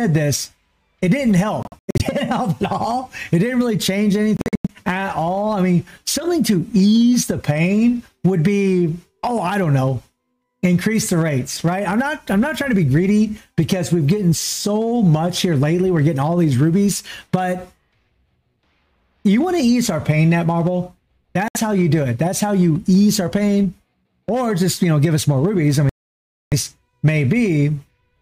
this, it didn't help. It didn't help at all. It didn't really change anything at all. I mean, something to ease the pain would be, oh, I don't know, increase the rates, right? I'm not I'm not trying to be greedy because we've gotten so much here lately. We're getting all these rubies, but you want to ease our pain, Netmarble. That's how you do it. That's how you ease our pain, or just you know give us more rubies. I mean, case may be.